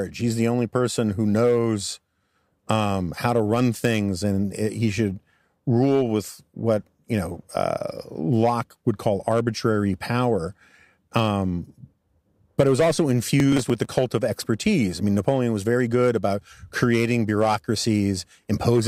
He's the only person who knows um, how to run things, and it, he should rule with what you know uh, Locke would call arbitrary power. Um, but it was also infused with the cult of expertise. I mean, Napoleon was very good about creating bureaucracies, imposing